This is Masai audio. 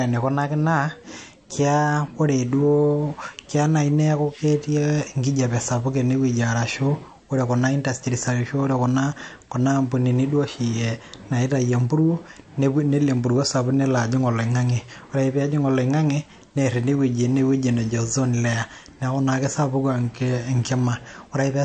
eneikunaki naa keyaa kore duo, keya nai neaku ketii enkijape sapuk oleng eneweji arashu ore kuna industries arashu kuna ampunini oshi naitaio empuro, nelo empuro sapuk nelo ajing' eloing'ang'e, ore ake peejing' eloing'ang'e near enewueji nejo ozone layer neaku na kesapuku enkima. Ore ake